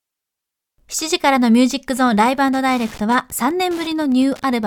7時からのミュージックゾーンライブダイレクトは3年ぶりのニューアルバ